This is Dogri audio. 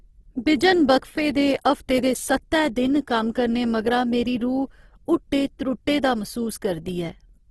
बिजन वक्फे दे हफ्ते दे सत्तै दिन कम्म करने मगरा मेरी रूह् हुट्टे त्रुट्टे दा मसूस करदी ऐ।